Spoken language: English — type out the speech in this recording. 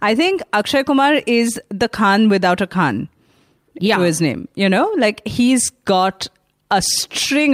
I think Akshay Kumar is the Khan without a Khan yeah. to his name. You know, like he's got a string